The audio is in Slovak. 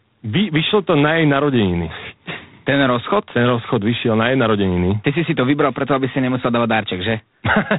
Vy, vyšlo to na jej narodeniny. Ten rozchod? Ten rozchod vyšiel na jej narodeniny. Ty si si to vybral preto, aby si nemusel dávať darček, že?